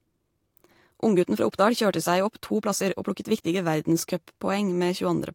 Unggutten fra Oppdal kjørte seg opp to plasser og plukket viktige verdenscuppoeng med 22.